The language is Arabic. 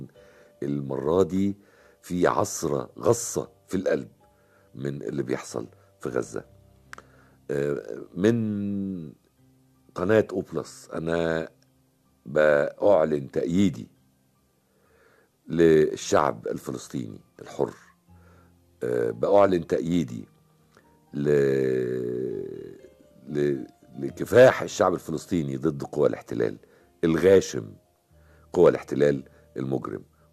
المرة دي في عصرة غصة في القلب من اللي بيحصل في غزة آه، من قناة أوبلس أنا بأعلن تأييدي للشعب الفلسطيني الحر آه، بأعلن تأييدي ل... ل... لكفاح الشعب الفلسطيني ضد قوى الاحتلال الغاشم قوى الاحتلال المجرم